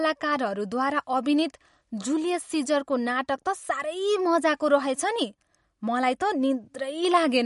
कलाकारहरूद्वारा अभिनित जुलियस सिजरको नाटक त साह्रै मजाको रहेछ नि, मलाई त निद्रै लागेन।